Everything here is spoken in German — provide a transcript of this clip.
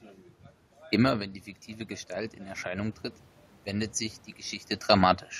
Immer wenn die fiktive Gestalt in Erscheinung tritt, wendet sich die Geschichte dramatisch.